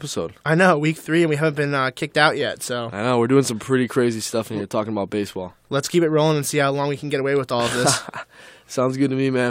episode. I know, week three, and we haven't been uh, kicked out yet, so. I know, we're doing some pretty crazy stuff in here, talking about baseball. Let's keep it rolling and see how long we can get away with all of this. Sounds good to me, man.